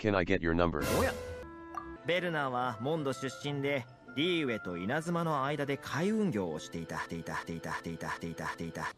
can I get your number? ベルナーはモンド出身で、リーウェと稲妻の間で海運業をしていた。